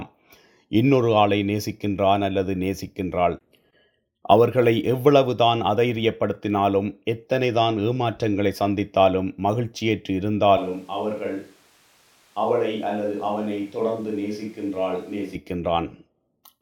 இன்னொரு ஆளை நேசிக்கின்றான் அல்லது நேசிக்கின்றாள் அவர்களை எவ்வளவுதான் அதைரியப்படுத்தினாலும் எத்தனை தான் ஏமாற்றங்களை சந்தித்தாலும் மகிழ்ச்சியேற்று இருந்தாலும் அவர்கள் அவளை அல்லது அவனை தொடர்ந்து நேசிக்கின்றாள் நேசிக்கின்றான்